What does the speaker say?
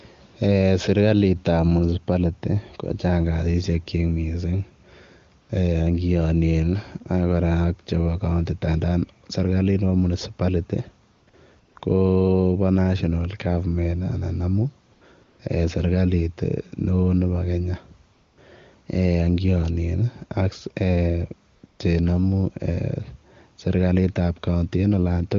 Eeh serikaliit ab [municipality] ko chaang kasisiek ingianien ak chebo [county] ndandaan serikaliit nebo [municipality] ko bo [national government] anan ndamuun serikaliit ne oo nebo Kenya kiaanien ne ndamuun serikaliit ab [county]